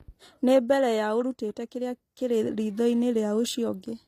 ni mbere ya ũrutĩte kĩrĩa kĩrĩ ritho-inĩ rĩa ũcio ũngĩ